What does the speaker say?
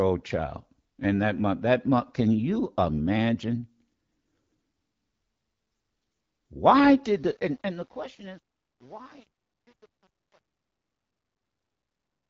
old child and that month. That month, can you imagine? Why did the and, and the question is why did the what did the police not know